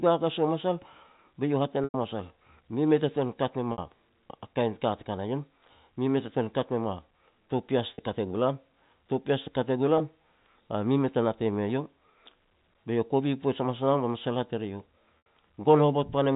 gagas u a masal, be iau hat e na masal, "Mi mei ta ten kat me mua kain ka te ka na ien, mi mei ta ten kat me mua tou pias te kat e gu lan, tou pias te kat e gu lan, mi mei ta natei me yau". Be iau kovi poaj hamas a lan ba masal hat er eiau. "Gon hovot pan em